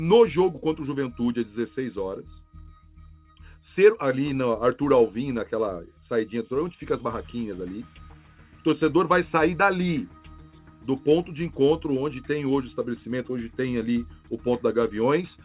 no jogo contra o Juventude às 16 horas. Ser ali na Arthur Alvim, naquela saidinha, onde fica as barraquinhas ali. O torcedor vai sair dali, do ponto de encontro onde tem hoje o estabelecimento, onde tem ali o ponto da Gaviões,